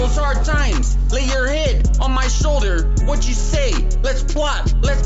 those hard times. Lay your head on my shoulder. What you say? Let's plot, let's